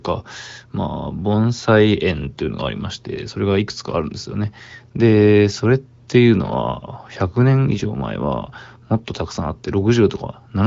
か、まあ盆栽園というのがありまして、それがいくつかあるんですよね。で、それっていうのは100年以上前はもっとたくさんあって、60とか